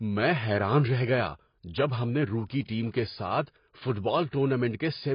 میں حیران رہ گیا جب ہم نے روکی ٹیم کے ساتھ فٹ بال ٹورنامنٹ کے سیمی